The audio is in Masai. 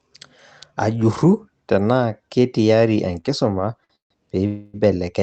Ajurru tena ketiyari enkisuma peibelekenya